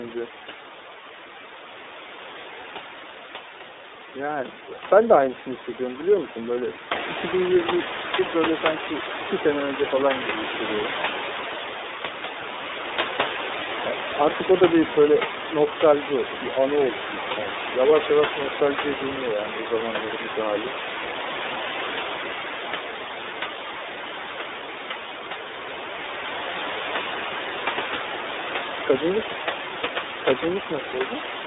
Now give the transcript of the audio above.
Yani ben de aynısını hissediyorum biliyor musun? Böyle 2021 böyle sanki 2 sene önce falan gibi hissediyorum. Ya artık o da bir böyle nostalji oldu. Bir anı oldu gibi sanki. Yavaş yavaş nostaljiye dönüyor yani o zamanlarımız hali. Kaçıncı, sı- kaçıncı sınıftaydın?